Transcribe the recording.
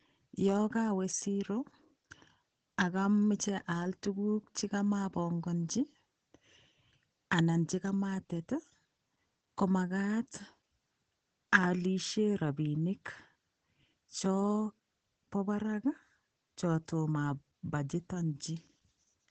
Yoon kowe siroo abamoche aal tukuk chekamobong'ochi anan chekamatet komakat aalishe rabinik choo bo barak chetomo abotechenji.